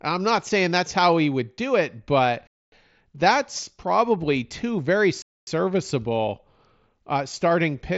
I'm not saying that's how he would do it, but that's probably two very serviceable uh, starting